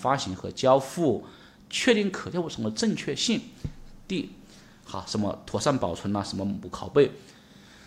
发行和交付，确定可交付成的正确性。D，好，什么妥善保存啊？什么母拷贝？